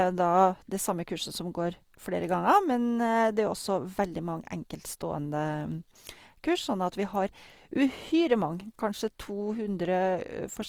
da det samme kurset som går flere ganger, men det er også veldig mange enkeltstående kurs, sånn at vi har uhyre mange, kanskje to hundre,